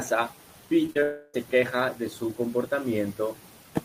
casa, Peter se queja de su comportamiento.